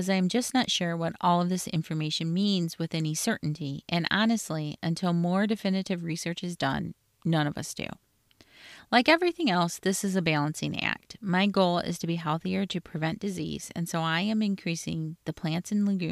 I'm just not sure what all of this information means with any certainty. And honestly, until more definitive research is done, none of us do. Like everything else, this is a balancing act. My goal is to be healthier to prevent disease, and so I am increasing the plants and legumes